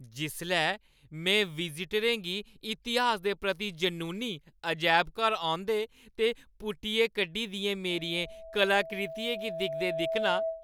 जिसलै में विज़टरें गी इतिहास दे प्रति जनूनी, अजैबघर औंदे ते पुट्टियै कड्ढी दियें मेरियें कलाकृतियें गी दिखदे दिक्खनां